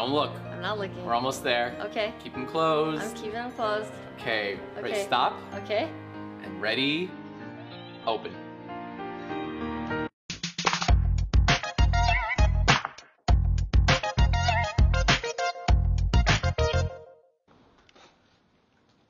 don't look. I'm not looking. We're almost there. Okay. Keep them closed. I'm keeping them closed. Okay. Okay. stop. Okay. And ready, open.